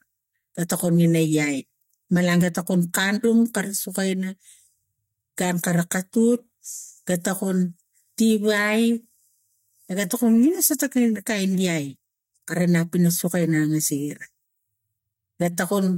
ga tokome n ia makang ga tokim kandum kara sokina katut ga tokun tiwai ga tokun ina kain iaia ina soko inang la siva lo tokun